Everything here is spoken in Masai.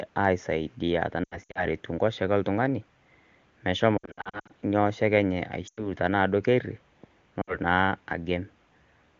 aisaidia anaa enaret ekoshoke oltung'ani, meshomo naa ina oshoke enye aishu tanaa duo keria naa agem.